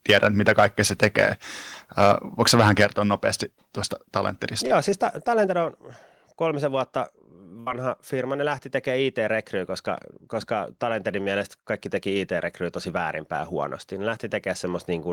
tiedän, mitä kaikkea se tekee. Uh, voiko se vähän kertoa nopeasti tuosta Talenterista? Joo, siis ta- Talenter on kolmisen vuotta vanha firma, ne lähti tekemään IT-rekryy, koska, koska Talenterin mielestä kaikki teki IT-rekryy tosi väärinpäin huonosti. Ne lähti tekemään semmoista niin kuin